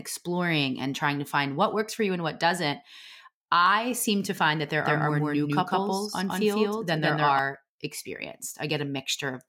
exploring and trying to find what works for you and what doesn't I seem to find that there are more new couples on Feeld than there are experienced. I get a mixture of